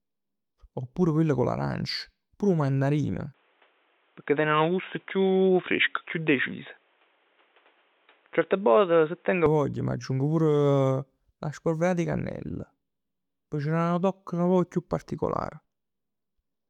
Oppure chill d'aranc, oppur 'o mandarin. Pecchè ten nu gust chiù frec, chiù decis. Certe vot si tengo voglia m'aggiungo pur 'na spolverata 'e cannella. P' c' rà nu tocc nu poc chiù particolar.